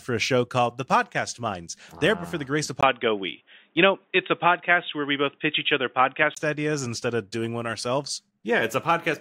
for a show called The Podcast Minds. Ah. There, but for the grace of pod, go we. You know, it's a podcast where we both pitch each other podcast ideas instead of doing one ourselves. Yeah, it's a podcast